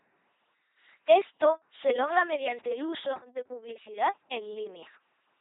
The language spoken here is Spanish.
Esto se logra mediante el uso de publicidad en línea.